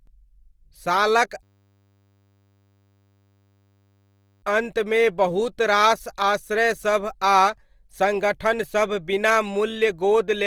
सालक अन्तमे बहुत रास आश्रयसभ आ सङ्गठनसभ बिना मूल्य गोद